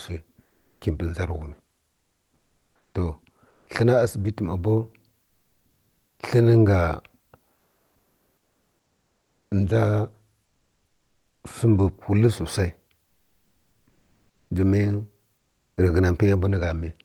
wsi kəbi dʒa rə ghum hə na asibitə ma bew. Hə ni nga dʒu wsi mbi gul susai dominrə ghə na pənya mbw ni gha mi